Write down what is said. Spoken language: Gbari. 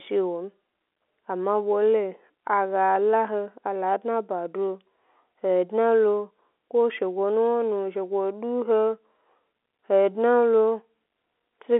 zhi yi wo m, am bole a ga la he a la dna ba do he dna lo ko shego nuwna nu, shego du he he dna lo se fe